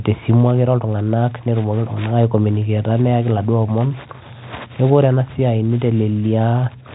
te simu ake iro ilntunganak nayauu ilomom neekuu oree ena siai nitelelia